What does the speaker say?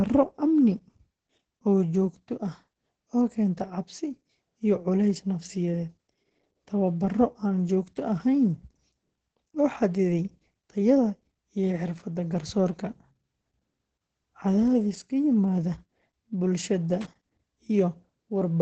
amni oo joogto ah oo keenta cabsi iyo culays nafsiyeed, tababarro aan joogto ahayn oo xadidaya tayada iyo xirfadda garsoorka, cadaadis ka yimaada bulshada iyo